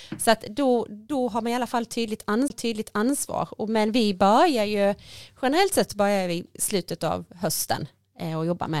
Så att då, då har man i alla fall tydligt ansvar och, men vi börjar ju generellt sett börjar vi slutet av hösten eh, och jobba med